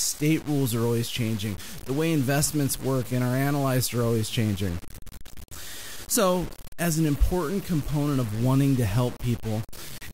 estate rules are always changing. The way investments work and are analyzed are always changing. So, as an important component of wanting to help people,